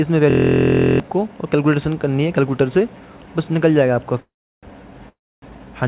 इसमें वैल्यू आपको और कैलकुलेशन करनी है कैलकुलेटर से बस निकल जाएगा आपका